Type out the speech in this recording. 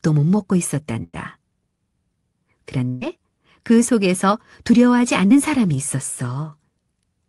못 먹고 있었단다. 그런데 그 속에서 두려워하지 않는 사람이 있었어.